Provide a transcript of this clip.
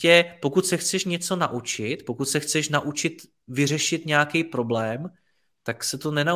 Prostě pokud se chceš něco naučit, pokud se chceš naučit vyřešit nějaký problém, tak se to